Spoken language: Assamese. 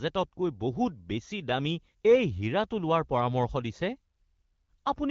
বাজেটতকৈ বহুত বেছি দামী এই হীৰাটো লোৱাৰ পৰামৰ্শ দিছে! আপুনি